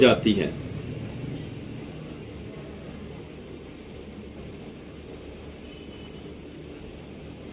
जाती है